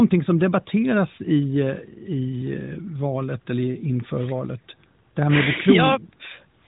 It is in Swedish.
någonting som debatteras i, eh, i eh, valet eller inför valet? Det här med kron, ja.